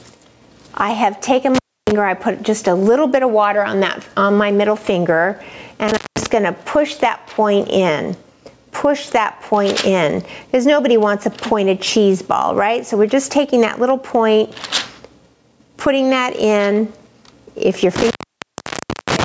I have taken finger, I put just a little bit of water on that, on my middle finger, and gonna push that point in push that point in because nobody wants a pointed cheese ball, right? So we're just taking that little point, putting that in. If your